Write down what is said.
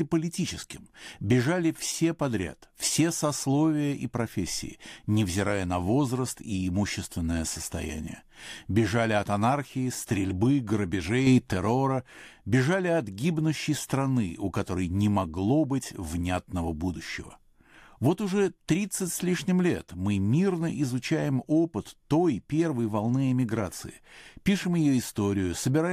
политическим. Бежали все подряд, все сословия и профессии, невзирая на возраст и имущественное состояние. Бежали от анархии, стрельбы, грабежей, террора. Бежали от гибнущей страны, у которой не могло быть внятного будущего. Вот уже 30 с лишним лет мы мирно изучаем опыт той первой волны эмиграции, пишем ее историю, собираем